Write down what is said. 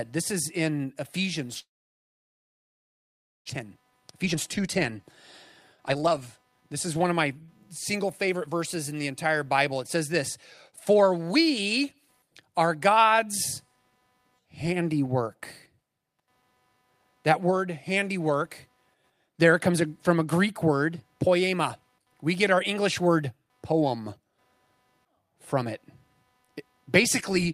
This is in Ephesians 10. Ephesians 2:10. I love this is one of my single favorite verses in the entire Bible. It says this, "For we are God's handiwork." That word handiwork there comes from a Greek word, poema. We get our English word poem from it. it basically